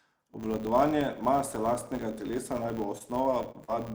Obvladovanje mase lastnega telesa naj bo osnova vadbe